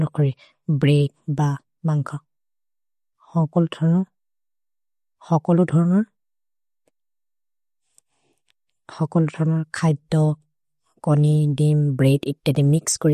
घरत् ब ओकमे भ हिउत्